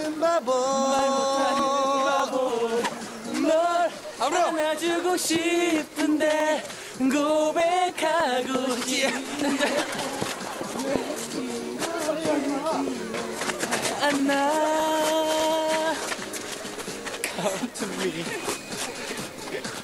바보 말 못하는 바보 널 안아주고 싶은데 고백하고 싶은데 안나 Come to me